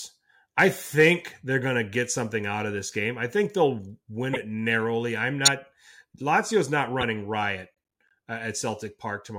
I think they're going to get something out of this game. I think they'll win it narrowly. I'm not Lazio's not running riot uh, at Celtic Park